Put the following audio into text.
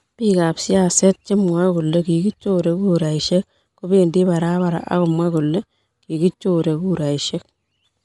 biikap siaset chemwoe kole kigichore kuraishek kobendi Barbara agomwaa kole kigichore kuraishek